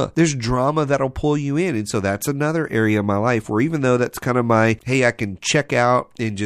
There's drama that'll pull you in. And so that's another area of my life where even though that's kind of my, hey, I can check out and